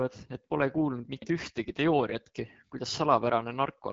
et pole kuulnud mitte ühtegi teooriatki, kuidas salapärane narkolast